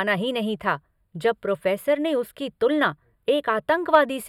ही नहीं था जब उस प्रोफेसर ने उसकी तुलना एक आतंकवादी से